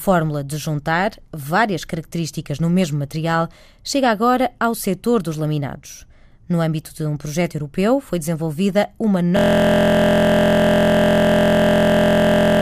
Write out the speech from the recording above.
fórmula de juntar várias características no mesmo material chega agora ao setor dos laminados. No âmbito de um projeto europeu, foi desenvolvida uma nova